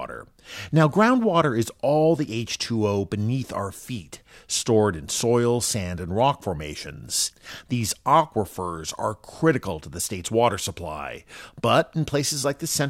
Now, groundwater is all the H2O beneath our feet, stored in soil, sand, and rock formations. These aquifers are critical to the state's water supply, but in places like the Central